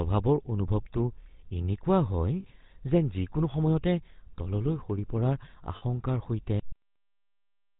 প্ৰভাৱৰ অনুভৱটো এনেকুৱা হয় যেন যিকোনো সময়তে তলতৈ সৰি পৰাৰ আশংকাৰ সৈতে